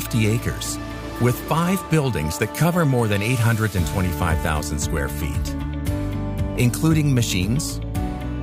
50 acres, with five buildings that cover more than 825,000 square feet, including machines,